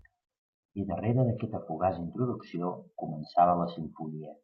I darrere d'aquesta fugaç introducció, començava la simfonia,